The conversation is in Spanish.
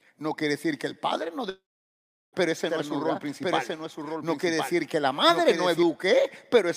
No quiere decir que el padre no dé pero ese no es su rol principal. No quiere decir que la madre no eduque, pero